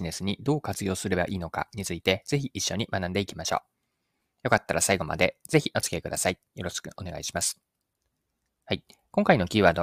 ネスにどう活用すればいいのかについて、ぜひ一緒に学んでいきましょう。よかったら最後までぜひお付き合いください。よろしくお願いします。はい。今回のキーワード